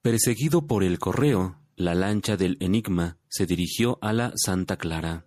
Perseguido por el "Correo" la lancha del "Enigma" se dirigió a la "Santa Clara".